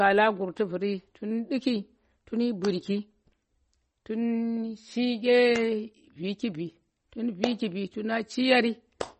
kala nggur tu̱ vu̱ri tun nɗu̱ki tu̱n yi mbutki tun shi ɗye vi kibi, tun vi kibi tuna chi yaari